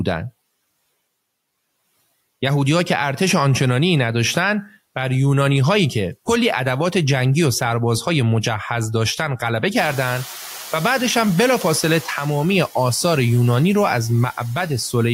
بودن یهودی ها که ارتش آنچنانی نداشتن بر یونانی هایی که کلی ادوات جنگی و سربازهای مجهز داشتن غلبه کردند و بعدش هم بلافاصله تمامی آثار یونانی رو از معبد سلیمانی